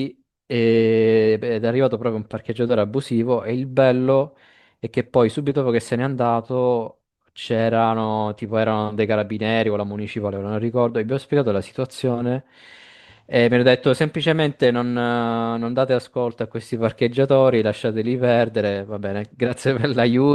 e- ed è arrivato proprio un parcheggiatore abusivo e il bello è che poi subito dopo che se n'è andato c'erano, tipo erano dei carabinieri o la municipale, ora non ricordo, e vi ho spiegato la situazione e mi hanno detto semplicemente non, eh, non date ascolto a questi parcheggiatori, lasciateli perdere, va bene, grazie per l'aiuto,